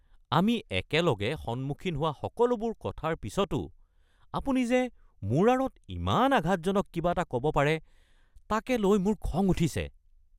আমি একেলগে সন্মুখীন হোৱা সকলোবোৰ কথাৰ পিছতো আপুনি যে মোৰ আঁৰত ইমান আঘাতজনক কিবা এটা ক’ব পাৰে তাকে লৈ মোৰ খং উঠিছে।